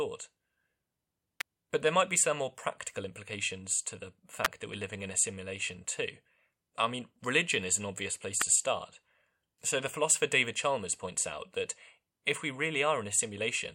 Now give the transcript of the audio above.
thought. But there might be some more practical implications to the fact that we're living in a simulation, too. I mean, religion is an obvious place to start. So the philosopher David Chalmers points out that if we really are in a simulation,